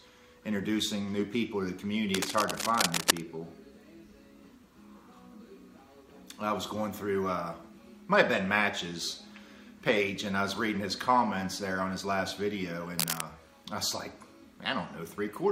introducing new people to the community, it's hard to find new people. I was going through, uh, might have been Matches page, and I was reading his comments there on his last video, and uh, I was like, I don't know three quarters